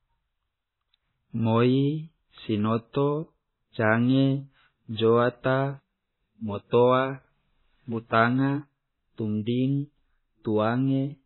Moi, sinoto, jange, joata, motoa, butanga, tumding, tuange,